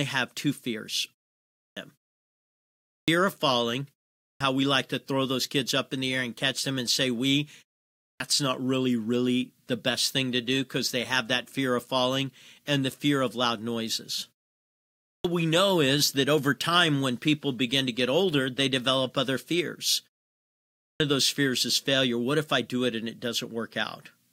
have two fears them fear of falling. how we like to throw those kids up in the air and catch them and say, we, that's not really, really the best thing to do because they have that fear of falling and the fear of loud noises. what we know is that over time, when people begin to get older, they develop other fears. of those fears is failure. What if I do it and it doesn't work out?